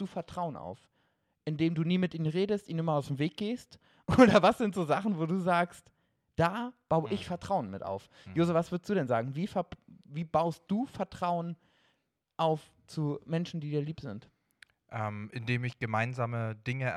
du Vertrauen auf, indem du nie mit ihnen redest, ihnen immer aus dem Weg gehst? Oder was sind so Sachen, wo du sagst, da baue ich mhm. Vertrauen mit auf? Mhm. Jose, was würdest du denn sagen? Wie, wie baust du Vertrauen auf zu Menschen, die dir lieb sind? Ähm, indem ich gemeinsame Dinge